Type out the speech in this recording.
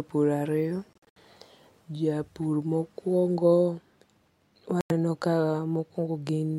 jopur ariyo, japur mokuongo waneno kaa, mokuongo, gi